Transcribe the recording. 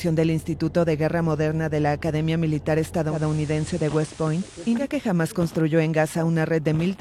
del Instituto de Guerra Moderna de la Academia Militar Estadounidense de West Point indica que jamás construyó en Gaza una red de